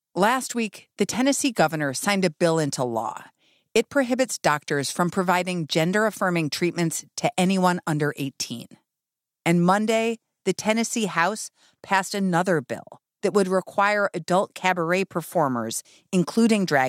Last week, the Tennessee governor signed a bill into law. It prohibits doctors from providing gender affirming treatments to anyone under 18. And Monday, the Tennessee House passed another bill that would require adult cabaret performers, including drag